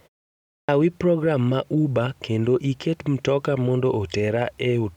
Yawi program ma uber kendo iket mtoka mondo otera e